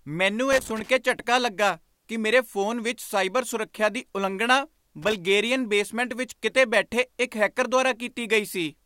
ਮੈਨੂੰ ਇਹ ਸੁਣ ਕੇ ਝਟਕਾ ਲੱਗਾ ਕਿ ਮੇਰੇ ਫੋਨ ਵਿੱਚ ਸਾਈਬਰ ਸੁਰੱਖਿਆ ਦੀ ਉਲੰਘਣਾ ਬਲਗੇਰੀਅਨ ਬੇਸਮੈਂਟ ਵਿੱਚ ਕਿਤੇ ਬੈਠੇ ਇੱਕ ਹੈਕਰ ਦੁਆਰਾ ਕੀਤੀ ਗਈ ਸੀ।